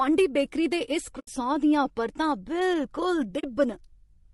गोआंढी बेकरी दे इस क्रोसान दियां परतां बिलकुल दि'ब्ब न।